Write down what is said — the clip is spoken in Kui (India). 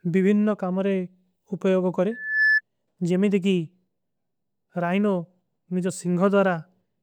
ବିଵିନ୍ନ କାମରେ ଉପଯୋଗୋ। କରେଂ ଜେମେଂ ଦିକି ରାଈନୋ ନିଜଵ ସିଂଗରୋ ଦ୍ଵାରା